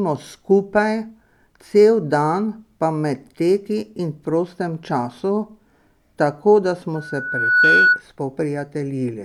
skupaj, cel dan, pa med teki in v prostem času, tako da smo se precej spoprijateljili.